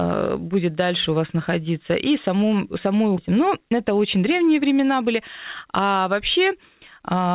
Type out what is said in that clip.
э, будет дальше у вас находиться, и саму, самой этим. Но это очень древние времена были. А вообще... А,